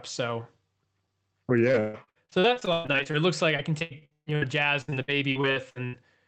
So, well, yeah. So that's a lot nicer. It looks like I can take you know Jazz and the baby with, and